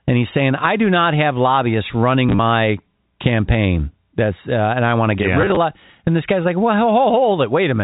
and he's saying, "I do not have lobbyists running my campaign. That's uh, and I want to get yeah. rid of lot." And this guy's like, "Well, hold it, wait a